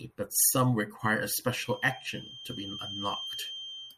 but some require a special action to be unlocked.